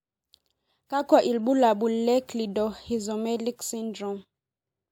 kakwa ibulabul ns Cleidorhizomelic syndrome.